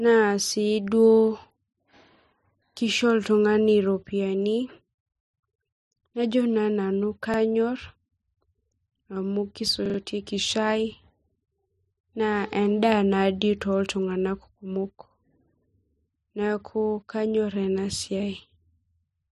naa sii duo keisho iltungani iropiyiani, najo naa nanu kanyor amuu kesotieki shai naa endaa nadii too ltungana kumok, naaku kanyorr ena siai.